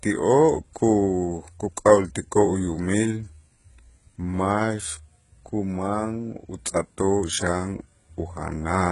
la'ayti'oo' ku- kuk'a'ooltikoo' uyumil max kuman utz'atoo' xan ujanal,